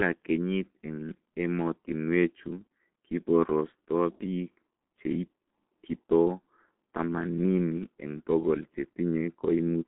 kenyit en emotinwechu kiporosto biik cheitito tamanini en bokol chetinye